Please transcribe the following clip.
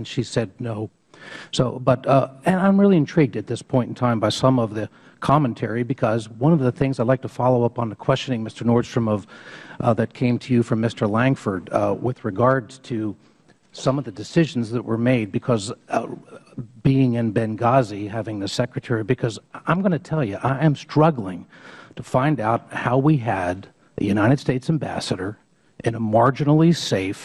she said no. So, but uh, and I'm really intrigued at this point in time by some of the commentary because one of the things I'd like to follow up on the questioning, Mr. Nordstrom, of uh, that came to you from Mr. Lankford uh, with regards to some of the decisions that were made because uh, being in Benghazi, having the secretary, because I'm going to tell you, I am struggling to find out how we had the United States ambassador in a marginally safe